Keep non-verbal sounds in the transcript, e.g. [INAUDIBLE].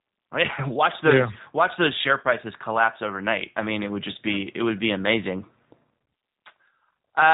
[LAUGHS] watch those yeah. watch those share prices collapse overnight. I mean, it would just be yeah. it would be amazing. Um,